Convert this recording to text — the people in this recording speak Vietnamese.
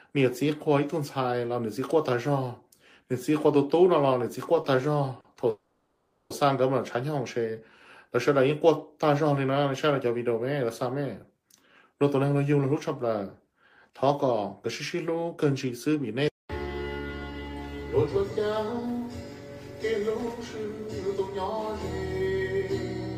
nhiệt sĩ khói tuần xài là nhiệt sĩ khóa tài do nhiệt sĩ khóa tổ tố là là nhiệt sĩ khóa tài do thầu sang cái mà trái nhau sẽ là sau này những khóa tài do thì nó sẽ là cho video mẹ là sao mẹ lúc tôi đang nói yêu là lúc chọc là thó cò cái xí xí lô cần chỉ sư bị nét đôi chút giá cái lô tôi nhỏ gì